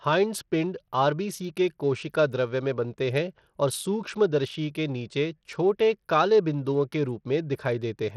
हाइंट्स पिंड आरबीसी के कोशिका द्रव्य में बनते हैं और सूक्ष्मदर्शी के नीचे छोटे काले बिंदुओं के रूप में दिखाई देते